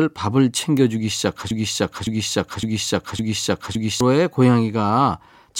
밥을 챙겨주기 시작하셨는데 도로에 고양이가